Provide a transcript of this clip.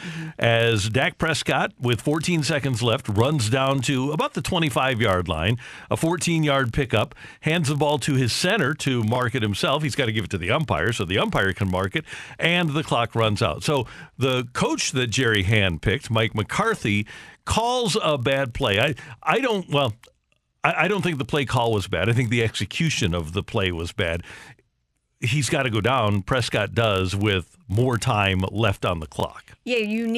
mm-hmm. as Dak Prescott, with 14 seconds left, runs down to about the 25 yard line, a 14 yard pickup, hands the ball to his center to mark it himself. He's got to give it to the umpire so the umpire can mark it, and the clock runs out. So the coach that Jerry Hand picked, Mike McCarthy, calls a bad play. I, I don't, well, I, don't think the play call was bad. I think the execution of the play was bad he's got to go down. Prescott does with more time left on the clock. Yeah, you